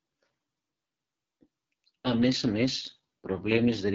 A més a més, problemes